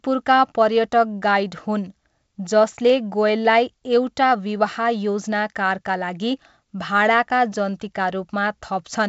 जयपुरका पर्यटक गाइड हुन्, जसले गोयललाई, एउटा विवाह योजनाकारका लागि भाडाका जन्तीका रूपमा थप्छन्।